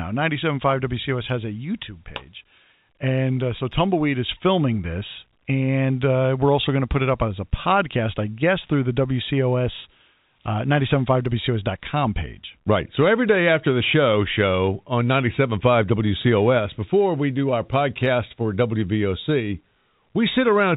now. 97.5 WCOS has a YouTube page. And uh, so Tumbleweed is filming this, and uh, we're also going to put it up as a podcast, I guess, through the WCOS. Uh, 975WCOS.com page. Right. So every day after the show, show on 975 WCOS, before we do our podcast for WVOC, we sit around and